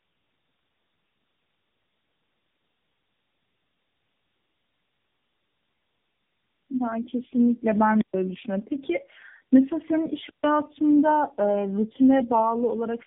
Yani kesinlikle ben öyle düşünüyorum. Peki mesela senin hayatında e, rutine bağlı olarak